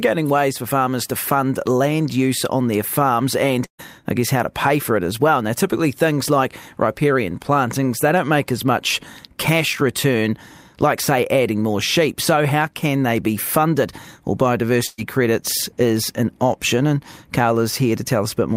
ways for farmers to fund land use on their farms and, I guess, how to pay for it as well. Now, typically things like riparian plantings, they don't make as much cash return like, say, adding more sheep. So, how can they be funded? Well, biodiversity credits is an option, and Carla's here to tell us a bit more